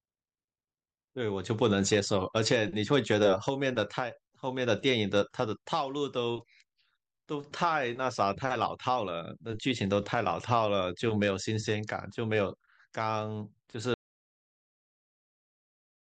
对，我就不能接受，而且你会觉得后面的太后面的电影的它的套路都都太那啥太老套了，那剧情都太老套了，就没有新鲜感，就没有刚就是始